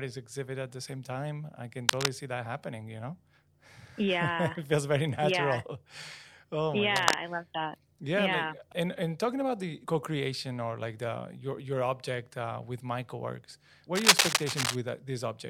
artists exhibit at the same time. I can totally see that happening, you know? Yeah. it feels very natural. Yeah. Oh yeah, God. I love that. Yeah, yeah. Like, and and talking about the co-creation or like the your your object uh, with MycoWorks. What are your expectations with that, uh, this object?